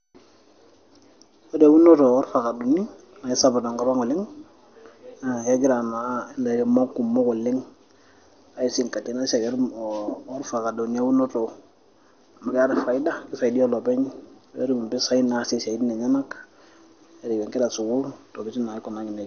Ore eunoto orfakadoni, na aisapuk tenkop ang' oleng',na kegira naa ilairemok kumok oleng' aisingatia enasiai ofakadoni eunoto, amu keeta faida, kisaidia olopeny netum impisai naasie isiaitin enyanak, nereyie nkera sukuul, ntokiting naikunari nejia.